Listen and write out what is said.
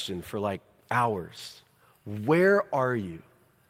for like hours. Where are you?